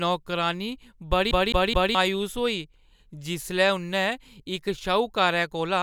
नौकरानी बड़ी मायूस होई जिसलै उʼन्नै इक श्हूकारै कोला